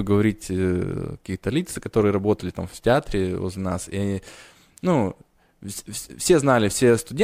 говорить э, какие-то лица, которые работали там в театре у нас, и они, ну, все знали, все студенты